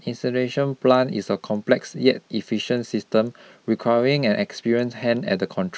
incineration plant is a complex yet efficient system requiring an experienced hand at the